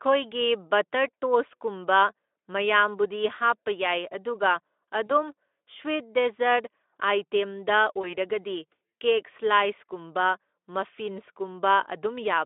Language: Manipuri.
ꯑꯩꯈꯣꯏꯒꯤ ꯕꯇꯔ ꯇꯣꯁꯀꯨꯝꯕ ꯃꯌꯥꯝꯕꯨꯗꯤ ꯍꯥꯞꯄ ꯌꯥꯏ ꯑꯗꯨꯒ ꯑꯗꯨꯝ ꯁ꯭ꯋꯤꯠ ꯗꯦꯖꯔꯠ ꯑꯥꯏꯇꯦꯝꯗ ꯑꯣꯏꯔꯒꯗꯤ ꯀꯦꯛ ꯁ꯭ꯂꯥꯏꯁ ꯀꯨꯝꯕ ꯃꯐꯤꯟꯁꯀꯨꯝꯕ ꯑꯗꯨꯝ